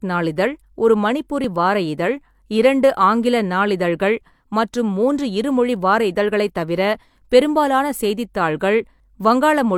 நாளிதழ், ஒரு மணிப்புரி வார இதழ், இரண்டு ஆங்கில நாளிதழ்கள் மற்றும் மூன்று இருமொழி வார இதழ்களைத் தவிர பெரும்பாலான செய்தித்தாள்கள் வங்காள